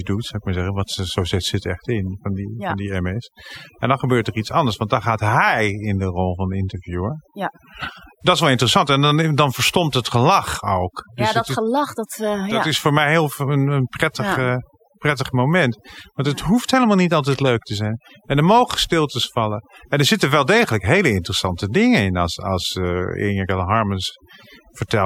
doet, zou ik maar zeggen, wat ze zo zet zit echt in van die, van die MS. En dan gebeurt er iets anders, want dan gaat hij in de rol van de interviewer. Ja. Dat is wel interessant. En dan, dan verstomt het gelach ook. Dus ja, dat gelach, dat... Eh, dat is voor mij heel een, een prettige prettig moment. Want het hoeft helemaal niet altijd leuk te zijn. En er mogen stiltes vallen. En er zitten wel degelijk hele interessante dingen in. Als, als uh, Harmens vertelt